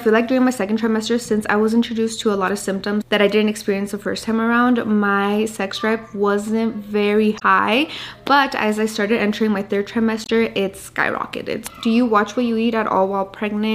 feel like during my second trimester, since I was introduced to a lot of symptoms that I didn't experience the first time around. My sex drive wasn't very high, but as I started entering my third trimester, it skyrocketed. Do you watch what you eat at all while pregnant?